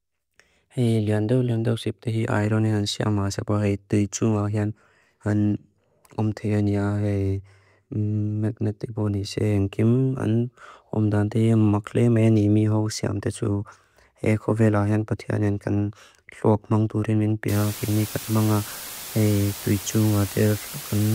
He liandáu liandáu siptahí ái ráni án siáma sápa ái duíchú áhéan án ómthé áni áhé magne tibó nísé án kím án ómdánté ián maklé méni mí hóu siám tachú hé kóvel áhéan pathé áni án kan lóak mangdúrin vinpea kiní katmánga éi duíchú átél